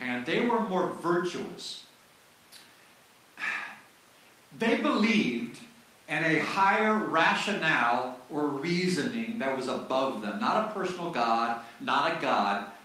hand, they were more virtuous. They believed and a higher rationale or reasoning that was above them. Not a personal God, not a God,